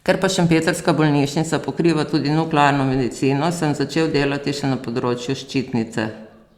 Ker pa šempetrska bolnišnica pokriva tudi nuklearno medicino, sem začel delati še na področju ščitnice.